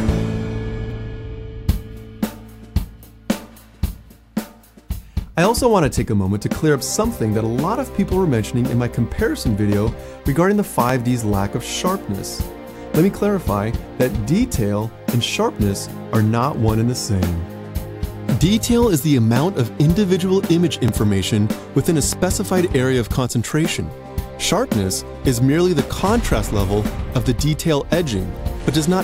I also want to take a moment to clear up something that a lot of people were mentioning in my comparison video regarding the 5D's lack of sharpness. Let me clarify that detail and sharpness are not one and the same. Detail is the amount of individual image information within a specified area of concentration. Sharpness is merely the contrast level of the detail edging, but does not